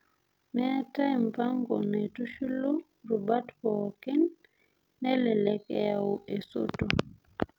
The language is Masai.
Tenemetai mpango naitushulu rubat pookin nelelek eyau esoto.